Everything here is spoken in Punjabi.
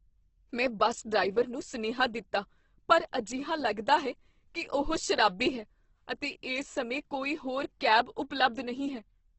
ਮੈਂ ਬੱਸ ਡਰਾਈਵਰ ਨੂੰ ਸੁਨੇਹਾ ਦਿੱਤਾ ਪਰ ਅਜਿਹਾ ਲੱਗਦਾ ਹੈ ਕੀ ਉਹ ਸ਼ਰਾਬੀ ਹੈ ਅਤੇ ਇਸ ਸਮੇਂ ਕੋਈ ਹੋਰ ਕੈਬ ਉਪਲਬਧ ਨਹੀਂ ਹੈ।